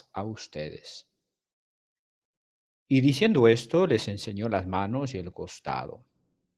a ustedes. Y diciendo esto les enseñó las manos y el costado.